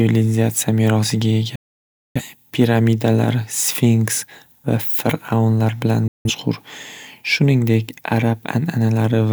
svilizatsiyaga ega piramidalar, sfinks va firavnlar bilan mashxur shuningdek arab an'analari